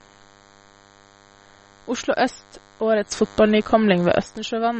Oslo Øst - årets fotballnykomling ved Østensjøvannet